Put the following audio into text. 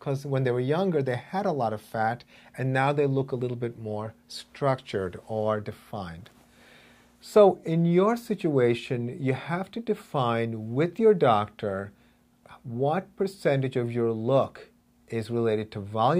because when they were younger, they had a lot of fat, and now they look a little bit more structured or defined. So, in your situation, you have to define with your doctor what percentage of your look is related to volume